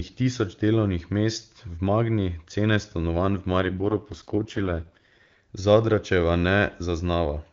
tisoč delovnih mest v Magni cene stanovanj v Mariboru poskočile, Zadravčeva ne zaznava.